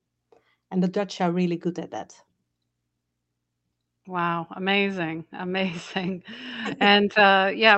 and the dutch are really good at that wow amazing amazing and uh, yeah